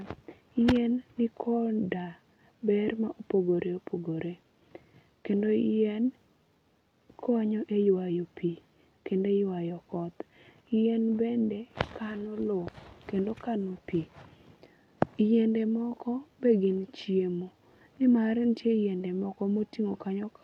yien ni koda ber ma opogore opogore kendo yien konyo e ywayo pi kendo e ywayo koth. Yien bende kano low kendo kano pi. Yiende moko be gin chiemo. Nimar nitie yiende moko miting'o kanyo